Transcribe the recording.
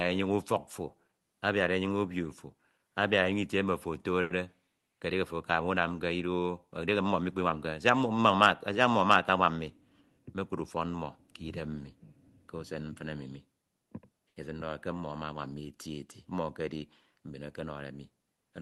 enyin ufok fo abiad enyin obio fo abida enyiñ utie emi ofo otode ke edieke ofo mumamke ido edieke mmo mikpinwamke fi saik mmo ama siak mmo amakanwam ini mmekud ufọn mmo kidem mmi kusun mfin emi mi enye esin ndọhọ ke mmo ama anwam mi eti mmo ekedi mbin ekenwambe mi